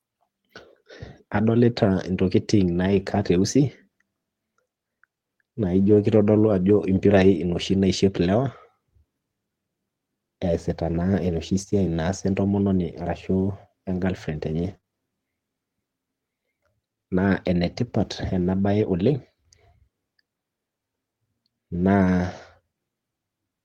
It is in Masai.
Adolita ntokiting' naika teusi naijo kitodolu ajo pirai noshi naishop ilewa esiata naa enoshi siai naasi entomononi ashu e girlfriend enye. naa enetipata ena bae oleng' naa